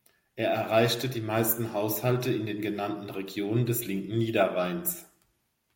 Er erreicht die meisten Haushalte in den genannten Regionen des linken Niederrheins.